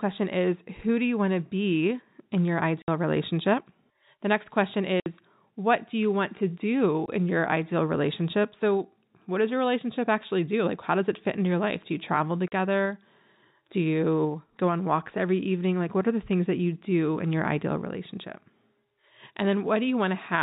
question is Who do you want to be in your ideal relationship? The next question is What do you want to do in your ideal relationship? So, what does your relationship actually do? Like, how does it fit into your life? Do you travel together? Do you go on walks every evening? Like, what are the things that you do in your ideal relationship? And then what do you want to have